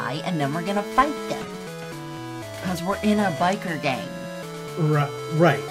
by, and then we're going to fight them. Because we're in a biker gang. Right. right.